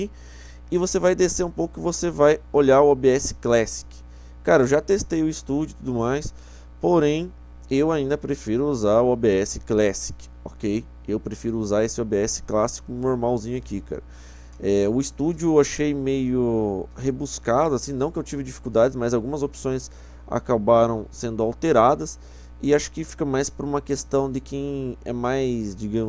E você vai descer um pouco e você vai olhar o OBS Classic. Cara, eu já testei o Studio e tudo mais, porém eu ainda prefiro usar o OBS Classic, ok? Eu prefiro usar esse OBS clássico normalzinho aqui, cara. É, o estúdio eu achei meio rebuscado, assim, não que eu tive dificuldades, mas algumas opções acabaram sendo alteradas e acho que fica mais por uma questão de quem é mais,